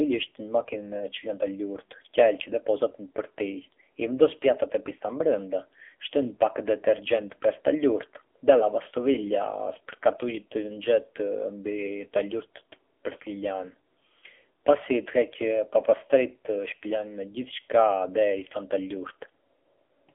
është një makinë që lan talurt, qelkj dhe posatën për ty. I vendos pjatat e pista brenda, shton pak detergjent per talurt, dhe lavastovilja spërkat ujë të nxehtë mbi talurt për t'i lan. Pasi të heqë papastërtitë, shpëlan gjithçka dhe i than talurt